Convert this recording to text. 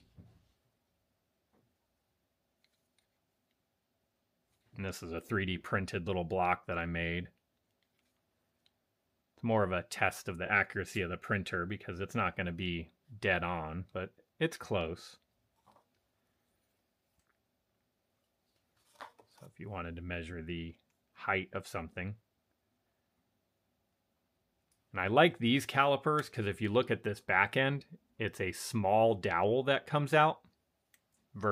And this is a 3D printed little block that I made. It's more of a test of the accuracy of the printer because it's not going to be dead on, but it's close. So if you wanted to measure the height of something. And I like these calipers because if you look at this back end, it's a small dowel that comes out